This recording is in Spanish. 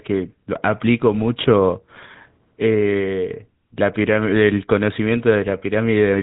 que lo- aplico mucho eh, la piram- el conocimiento de la pirámide